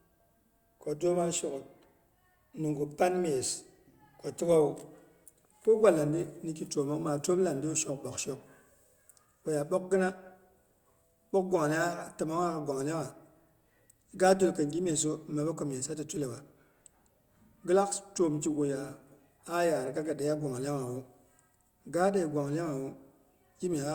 ko doma shok ghit ningu pan myes ko tiwawu, ko gwa landi twomong maa teom landi wu shok ɓokshok, koya ɓokghina ɓok gwanglyangha ga. təmonghagha gwang lyangha, ga dulkɨn gimyesu, mi maba ko myesa ti tulewa. Gilak twom kigu ya ayarga ga gɨ deiya gwanglyanghawu ga dei gwanglyangawu, gimye